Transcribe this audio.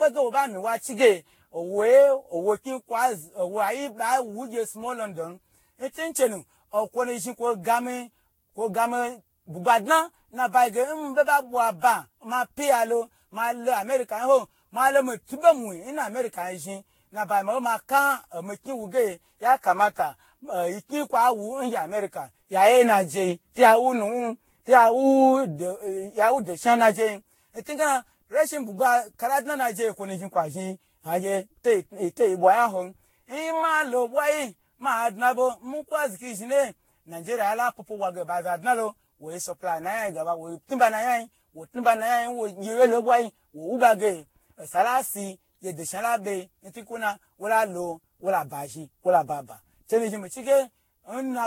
kpe ge wo ye owa kni owayi ba wu ngge simo london ntu che nu nkwo nu zhin kwo gami bugba dna nnabayi nmiba bwa ba ma pyiya london america yiho malo miti bomui nna america zhi nnayi ba ka omi kni wuge ya kamata oyi kni kwa wu nge america yaye na jeyi to ya wu nuwu to ya wuvudo shna naje yin ntu ge na reshi bugba ka ladna najeyinkwo nu zhni kwa to yiy bwa yan hon ee malo bwa yi ma dna bo n miku aziki zhni nnaye najeria lo pwo pwo bwa ge oba za dna lo woi suply gaba na yan yi wo tnu ba nayan yiwo gye wye lo bwayi wo wu ba ge sa lasi gye do sha la be ntuge wo la lo wola ba zhi wo la ba ba che nu zhi mi chi ge nnabo